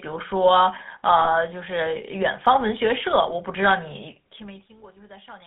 比如说呃，就是远方文学社。我不知道你听没听过，就是在少年